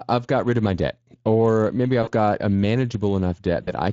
I've got rid of my debt, or maybe I've got a manageable enough debt that I can